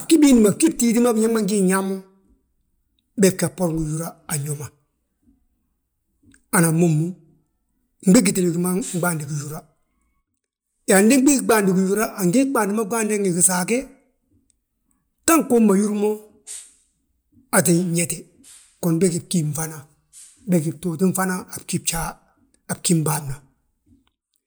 bgí biindi ma, bgí mtíiti ma biñaŋ ma ngin yaa mo, bee bga a bboorin gihúra, an yo ma. Hana a momu, ndu ugitili hi ma nɓaande gihúra. Yaa ndi biiɓaade gihúra, angí ɓaandi mo ɓaande, ngi gisaage, tango uma yúur mo, aa ttin yeti, gonn bégi bgí mfana, bégi btooti mfana, a bgí bjaa, a bgím bâan ma.